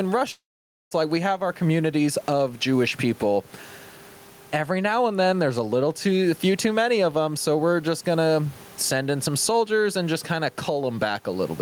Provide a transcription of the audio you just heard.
in Russia, like, we have our communities of Jewish people. Every now and then, there's a little too few too many of them, so we're just gonna send in some soldiers and just kind of cull them back a little